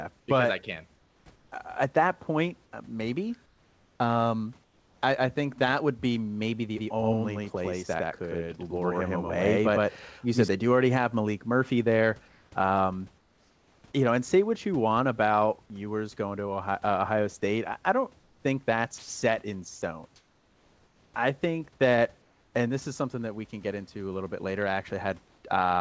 because but I can. At that point, uh, maybe. Um, I, I, think that would be maybe the only place that could lure him away. But you said they do already have Maalik Murphy there. Um, you know, and say what you want about Ewers going to Ohio, uh, Ohio State. I, I don't think that's set in stone. I think that, and this is something that we can get into a little bit later. I actually had uh,